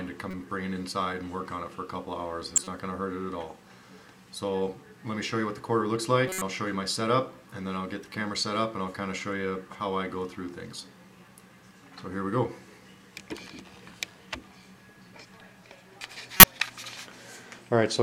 to come bring it inside and work on it for a couple hours. It's not going to hurt it at all. So let me show you what the quarter looks like and I'll show you my setup and then I'll get the camera set up and I'll kind of show you how I go through things. So here we go. All right, so